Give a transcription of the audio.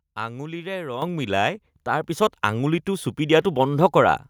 আঙুলিৰে ৰং মিলাই তাৰপিছত আঙুলিটো চুপি দিয়াটো বন্ধ কৰা।